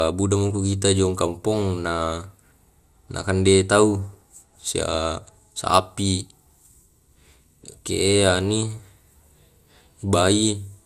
budong tia kampong na na kande tau sea sapi, ke ani bayi,